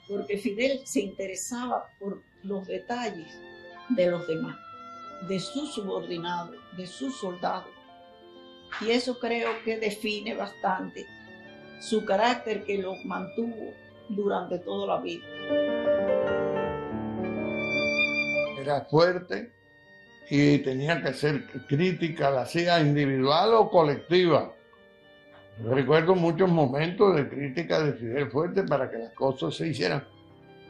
porque Fidel se interesaba por los detalles de los demás, de sus subordinados, de sus soldados. Y eso creo que define bastante su carácter que lo mantuvo durante toda la vida. Era fuerte, y tenía que ser crítica, la hacía individual o colectiva. Recuerdo muchos momentos de crítica de Fidel Fuerte para que las cosas se hicieran.